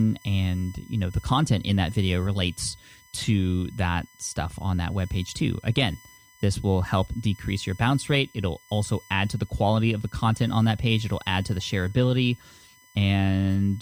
and you know the content in that video relates to that stuff on that web page too. Again, this will help decrease your bounce rate. It'll also add to the quality of the content on that page. It'll add to the shareability and